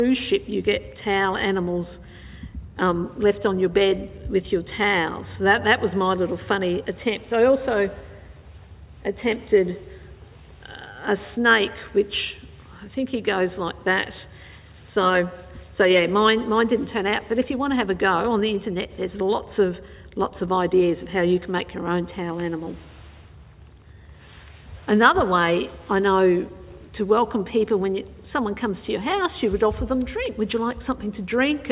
ship, you get towel animals um, left on your bed with your towels. So that, that was my little funny attempt. I also attempted uh, a snake, which I think he goes like that. So, so yeah, mine, mine didn't turn out. But if you want to have a go on the internet, there's lots of, lots of ideas of how you can make your own towel animal. Another way I know to welcome people when you, someone comes to your house, you would offer them drink. Would you like something to drink?